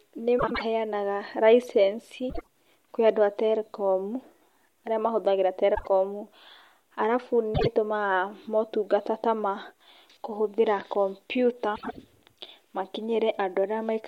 nĩ maheanaga licence kwĩ andũ a terekomu, arĩa mahũthagĩra terekomu. Arabu nĩ ĩtũmaga motungata ta ma kũhũthĩra kambyuta makinyĩre andũ arĩa